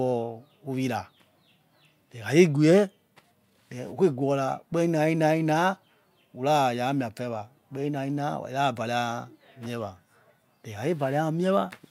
nio owira hen ekhakhegue then uko ukhe guora ukpere nina nina uraya miafeua ukper nina nina ware miewa then ekhakhe rare amiewa